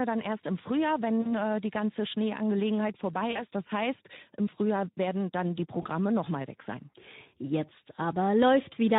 dann erst im Frühjahr, wenn äh, die ganze Schneeangelegenheit vorbei ist. Das heißt, im Frühjahr werden dann die Programme nochmal weg sein. Jetzt aber läuft wieder